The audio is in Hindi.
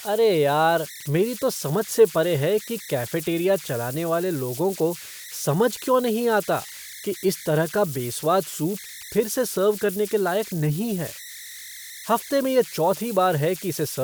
अरे यार, मेरी तो समझ से परे है कि कैफ़ेटेरिया चलाने वाले लोगों को समझ क्यों नहीं आता कि इस तरह का बेस्वाद सूप फिर से सर्व करने लायक नहीं है हफ़्ते में यह चौथी बार है कि इसे सर्व